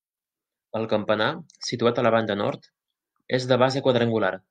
El campanar, situat a la banda nord, és de base quadrangular,